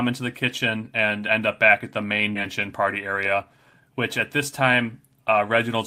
into the kitchen and end up back at the main mansion party area, which at this time uh, Reginald's